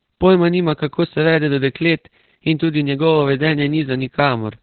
Pojma nima, kako se vede do deklet, in tudi njegovo vedenje ni za nikamor.